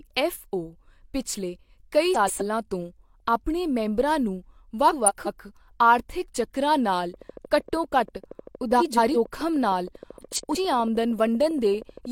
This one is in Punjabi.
ਈਪੀਐਫਓ ਪਿਛਲੇ ਕਈ ਸਾਲਾਂ ਤੋਂ ਆਪਣੇ ਮੈਂਬਰਾਂ ਨੂੰ ਵੱਖ ਵੱਖ ਆਰਥਿਕ ਚੱਕਰਾਂ ਨਾਲ ਘੱਟੋ ਘੱਟ ਉਧਾਰੀ ਜ਼ੋਖਿਮ ਨਾਲ ਉੱਚੀ ਆਮਦਨ ਵੰਡਣ ਦੇ